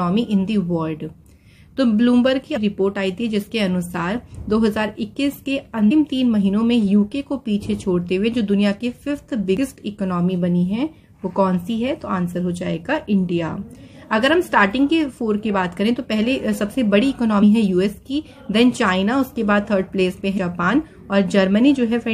economy in the world तो Bloomberg की report आई थी जिसके अनुसार 2021 के अंतिम तीन महीनों में यूके को पीछे छोड़ते हुए जो दुनिया की फिफ्थ बिगेस्ट इकोनॉमी बनी है वो कौन सी है तो आंसर हो जाएगा इंडिया अगर हम स्टार्टिंग के फोर की बात करें तो पहले सबसे बड़ी इकोनॉमी है यूएस की देन चाइना उसके बाद थर्ड प्लेस पे जापान और जर्मनी जो है फ्रेंड्स